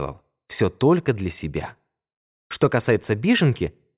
Все только для себя. Что касается беженки,